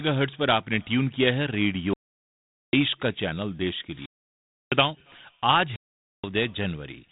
mega hertz पर आपने tune किया है रेडियो का चैनल देश के श्रोताओं आज चौदह जनवरी